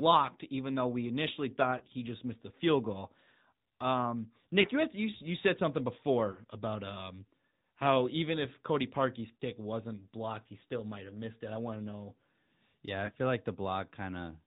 blocked, even though we initially thought he just missed the field goal. Um, Nick, you, had, you you said something before about um, how even if Cody Parkey's kick wasn't blocked, he still might have missed it. I want to know. Yeah, I feel like the block kind of.